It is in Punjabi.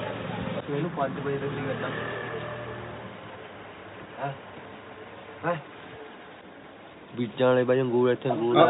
ਇਹਨੂੰ 5 ਵਜੇ ਤੱਕ ਨਹੀਂ ਕਰਦਾ ਹਾਂ ਹਾਂ ਬੀਜਾਂ ਵਾਲੇ ਬਾਈ ਅੰਗੂਰ ਇੱਥੇ ਅੰਗੂਰ